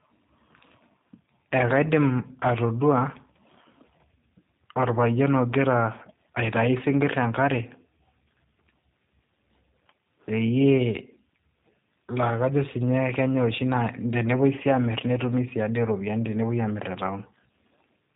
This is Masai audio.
Ekaidim atodua orpayian ogira aitayu isinkirr tenkarepeyie laa kajo siinye kenyay oshi naa tenepuoi sii aamirr netumi sii ade iropiyiani tenepuoi aamirr te town'